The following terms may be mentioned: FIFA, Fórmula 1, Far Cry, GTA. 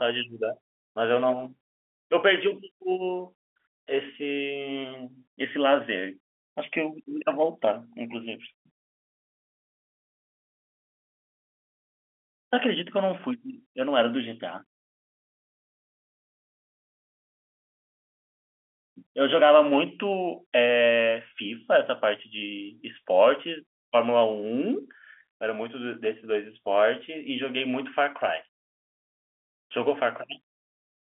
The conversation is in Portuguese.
de jogar. Mas eu não. Eu perdi um pouco esse, esse lazer. Acho que eu ia voltar, inclusive. Não acredito que eu não fui. Eu não era do GTA. Eu jogava muito é, FIFA, essa parte de esportes, Fórmula 1, era muito do- desses dois esportes, e joguei muito Far Cry. Jogou Far Cry?